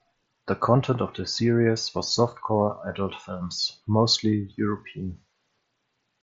The content of the series was softcore adult films, mostly European.